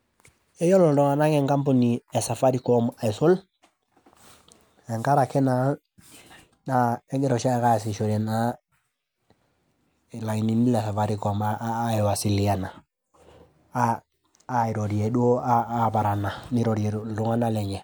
Keyiolo iltunganak enkampuni esafaricom aisul tenkaraki naa ,naa kegira aasishore naa ilainini le safaricom aiwasiliana airorie duo , aparana, nirorie iltunganak lenye